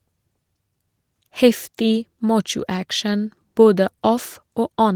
Heftig macho-action både off- og